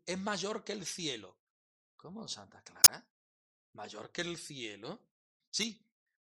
es mayor que el cielo. ¿Cómo, Santa Clara? ¿Mayor que el cielo? Sí,